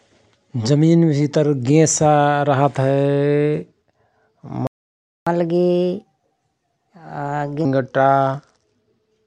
जमिन भितर गेंसा रहत हय, मलगी गिगटा